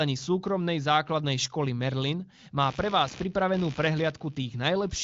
podaní súkromnej základnej školy Merlin má pre vás pripravenú prehliadku tých najlepších